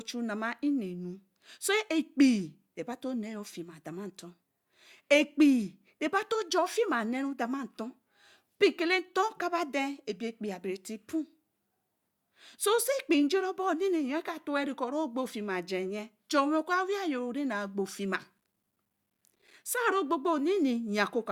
chu na nnenu so ɛkpii ri baba-to ne ofima demator ɛkpii riba to ga ofima nee demantor be kele-nto kaba ade ebie ɛkpii abre tie-pu so saa ɛkpie nja bo nene yo ka tokuri kɔ ru gbo ofima aje nyi cheuwel oku aweya re na gbo ofima saa anoh rogborogbo neene ya kɔ ka